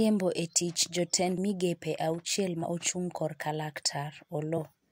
riembo e tich jotend migepe auchiel ma ochung' korka laktar Oloo